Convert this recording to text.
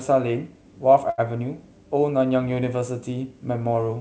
Lane Wharf Avenue Old Nanyang University Memorial